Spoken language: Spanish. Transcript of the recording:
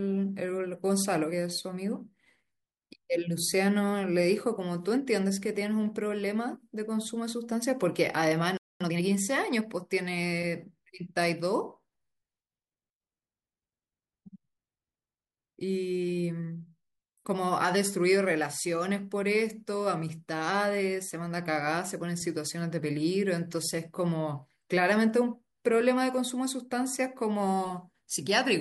el, el Gonzalo, que es su amigo. El Luciano le dijo, como tú entiendes que tienes un problema de consumo de sustancias, porque además no tiene 15 años, pues tiene 32 y dos y mm, como ha destruido relaciones por esto, amistades, se manda a cagar, se pone en situaciones de peligro, entonces como claramente un problema de consumo de sustancias como psiquiátrico,